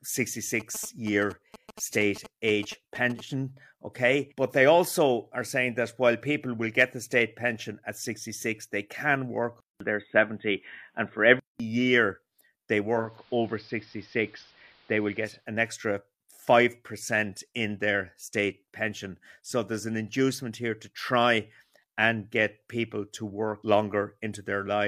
66 year state age pension. Okay. But they also are saying that while people will get the state pension at 66, they can work until they're 70. And for every year they work over 66, they will get an extra 5% in their state pension. So there's an inducement here to try and get people to work longer into their